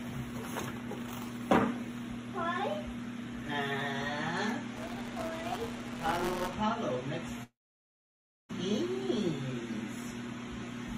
Halo Halo mixed beans.